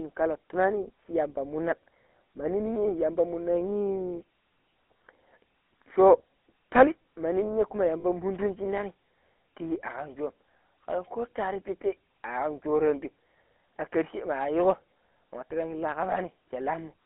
kalla tunani shi yamba munan mani ninyai yamba munanii shoo tali mani ninyai kuma yamban munin shinani kishi akam shoom kar ko ta harri pitai akam shoo ti andoi a karshe ma yigo watiran illa kabani sha laummo